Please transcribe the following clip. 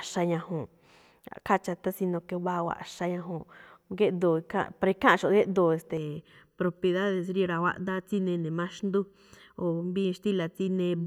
wa̱ꞌxa ñajuu̱nꞌ, ra̱ꞌkháa cha̱tá, sino que mbáa wa̱ꞌxa ñajuu̱nꞌ. Géꞌdoo̱ kháanꞌ para ekháanꞌxo̱ꞌ géꞌdoo̱, e̱ste̱e̱, propiedades rí ra̱wáꞌdáá tsí nene̱ máꞌ xndú, o mbíin xtíla̱ tsí nebóo